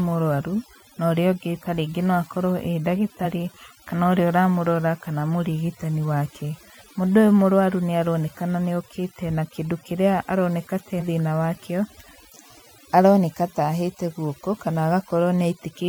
mũrwaru, na ũrĩa ũngĩ tarĩngĩ no akorwo ee ndagĩtarĩ, kana ũrĩa ũramũrora kana mũrigitani wake. Mũndũ ũyũ mũrwaru nĩ aronekana nĩ okĩte na kĩndũ kĩrĩa aroneka ta thĩna wa kĩo, aroneka ta ahĩte guoko, kana agokorwo nĩ aitĩkĩirwo